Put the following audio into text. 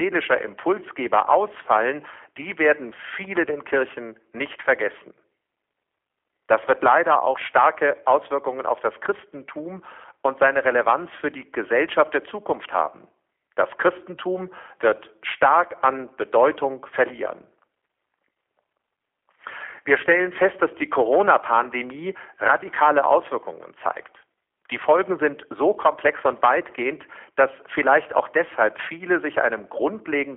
seelischer Impulsgeber ausfallen, die werden viele den Kirchen nicht vergessen. Das wird leider auch starke Auswirkungen auf das Christentum und seine Relevanz für die Gesellschaft der Zukunft haben. Das Christentum wird stark an Bedeutung verlieren. Wir stellen fest, dass die Corona-Pandemie radikale Auswirkungen zeigt. Die Folgen sind so komplex und weitgehend, dass vielleicht auch deshalb viele sich einem grundlegenden